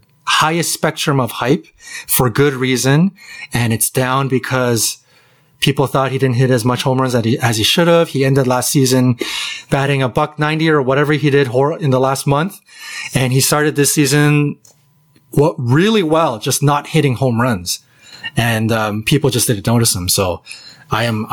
highest spectrum of hype for good reason, and it's down because people thought he didn't hit as much home runs as he, as he should have. He ended last season batting a buck 90 or whatever he did in the last month. And he started this season what really well, just not hitting home runs. And um, people just didn't notice him. So I am